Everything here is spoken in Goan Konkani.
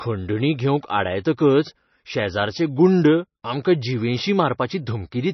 खंडणी घेवंक आडायतकच शेजराचे गुंड आमकां जीवेशीं मारपाची धमकी दितात